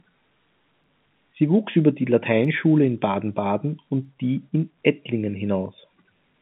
Sie wuchs über die Lateinschule in Baden-Baden und die in Ettlingen hinaus.